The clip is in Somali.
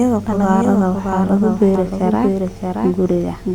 Dalagga khudradda waxaa lagu beeri karaa beeraha